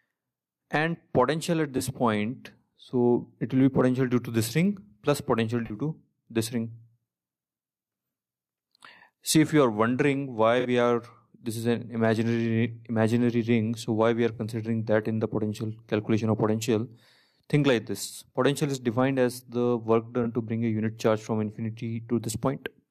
and potential at this point so it will be potential due to this ring plus potential due to this ring see if you are wondering why we are this is an imaginary imaginary ring so why we are considering that in the potential calculation of potential think like this potential is defined as the work done to bring a unit charge from infinity to this point